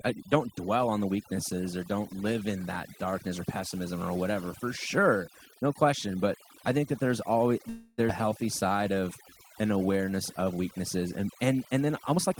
I, don't dwell on the weaknesses or don't live in that darkness or pessimism or whatever, for sure, no question. But I think that there's always, there's healthy side of, an awareness of weaknesses and and and then almost like